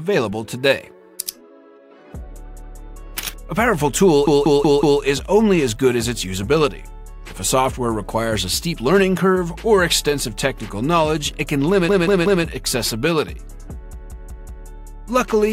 available today. A powerful tool is only as good as its usability. If a software requires a steep learning curve or extensive technical knowledge, it can limit accessibility. Luckily,